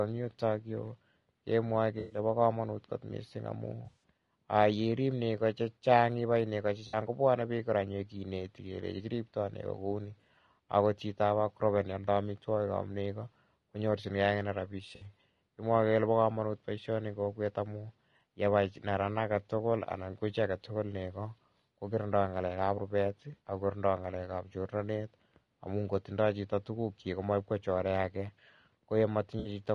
eng' yutayu kemwae kele pa kamanut kot missing' amu ye irip nego che chang', ipai nego che chang' , kopwane piik kora nyi kineti ole kiriptoi kou ni. Akot chitap agrovet ne aldai amitwogikap nego ko nyorchingei akine rapishek. Kimwae kele pa kamanut poishoni eng' kokwet amu yepai neran age tugul nego anan ko chi age tugul ko kirindai rupet ak kokirindai ng'alek ap chornatet amu ngo tindai chito tugukchik ko makoi ip kochorei age.